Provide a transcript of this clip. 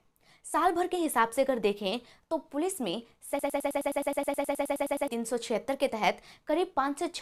साल भर के हिसाब से अगर देखें तो पुलिस में सेक्शन 376 के तहत करीब पाँच से